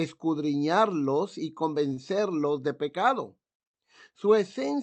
escudriñarlos y convencerlos de pecado. Su esencia